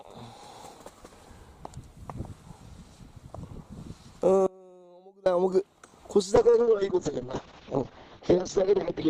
ーん、ない、重く。腰高なのはいいことだけどな。うん。減らすだけで入ってけ